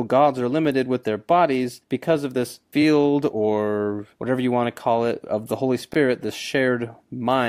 gods are limited with their bodies, because of this field or whatever you want to call it of the Holy Spirit, this shared mind,